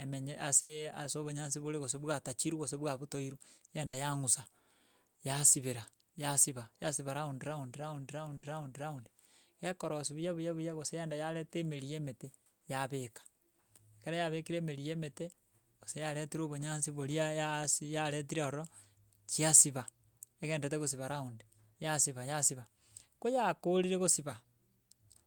emenye aseee ase obonyansi bore gose bwatachirwe gose bwabutoirwe, yaenda yang'usa, yasibera yasiba yasiba round round round round round round. Gekorosia buya buya buya gose yaenda yarete emeri ya emete, yabeka, ekero yabekire emeri ya emete, gose yaretire obonyansi boria yaaa si yaretire ororo, chiasiba egenderete gosiba round yasiba yasiba. Koyakorire gosiba